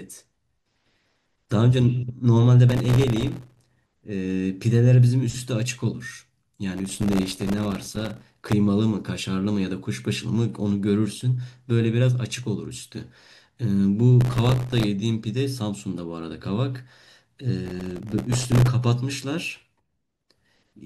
evet. Daha önce normalde ben Ege'liyim. E, pideler bizim üstü açık olur. Yani üstünde işte ne varsa kıymalı mı, kaşarlı mı ya da kuşbaşılı mı onu görürsün. Böyle biraz açık olur üstü. E, bu kavakta yediğim pide Samsun'da bu arada kavak. E, bu üstünü kapatmışlar.